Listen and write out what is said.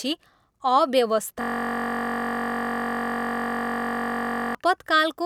अव्यवस्था आपतकालको